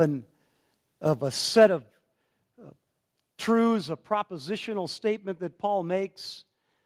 an, of a set of uh, truths, a propositional statement that Paul makes